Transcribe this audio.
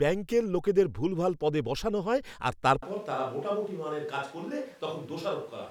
ব্যাংকের লোকেদের ভুলভাল পদে বসানো হয় আর তারপর তারা মোটামুটি মানের কাজ করলে তখন দোষারোপ করা